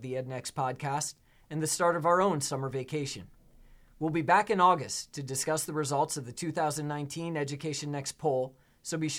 the EdNext podcast and the start of our own summer vacation. We'll be back in August to discuss the results of the 2019 Education Next poll, so be